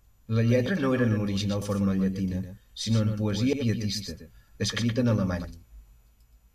La lletra no era en l'original forma llatina, sinó en poesia pietista, escrit en alemany.